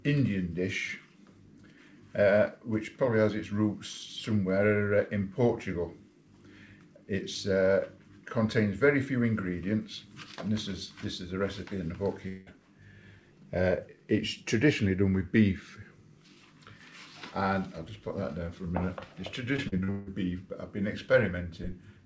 Indian dish uh, which probably has its roots somewhere uh, in Portugal. It uh, contains very few ingredients and this is this is the recipe in the book here. Uh, it's traditionally done with beef and I'll just put that down for a minute. It's traditionally done with beef, but I've been experimenting